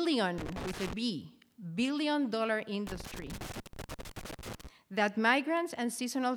billion with a B billion dollar industry. That migrants and seasonal